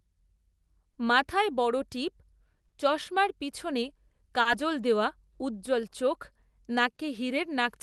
মাথায় বড় টিপ, চশমার পিছনে কাজল দেওয়া, উজ্জ্বল চোখ, নাকে, হিরের